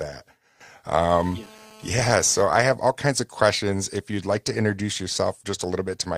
that. Um, yeah. yeah, so I have all kinds of questions. If you'd like to introduce yourself just a little bit to my